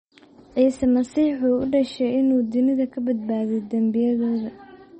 Ciise Masiix wuxuu u dhashay inuu dunida ka badbaadiyo dembiyadooda.